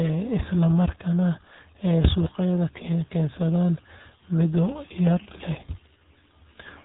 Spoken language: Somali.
isla markana ee suqeeda ken, miid kale